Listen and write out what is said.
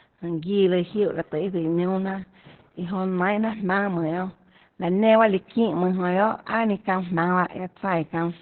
guiã lùã jiúhã lahê tøhê iâ zihå niúnâ jnanà iã jonã nainhâ jnanà jmaùnâ mønhå guionâ laã nenã bahâ líã çínhå mønhå jonã guiohà aùà ninâ çaunâ jmaùnâ bahâ guiaâ tsaíã